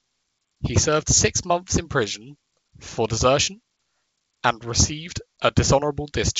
He served six months in prison for desertion and received a dishonorable